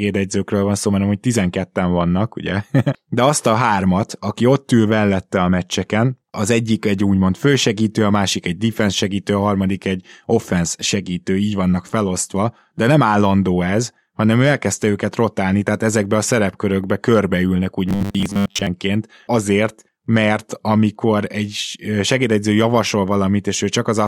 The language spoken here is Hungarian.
segédegyzőkről van szó, mert hogy 12-en vannak, ugye? De azt a hármat, aki ott ül vellette a meccseken, az egyik egy úgymond fősegítő, a másik egy defense segítő, a harmadik egy offense segítő, így vannak felosztva, de nem állandó ez, hanem ő elkezdte őket rotálni, tehát ezekbe a szerepkörökbe körbeülnek úgymond tíz meccsenként, azért, mert amikor egy segédedző javasol valamit, és ő csak az